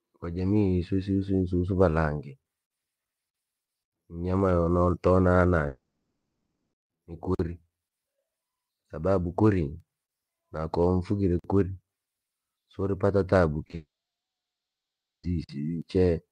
Kwa jamii jiisu susu susu valangi, mnyama no toona ana ni kuuri, sababu kuuri, na ko wamfugire kuuri, siuripata tabu ki sijui chee,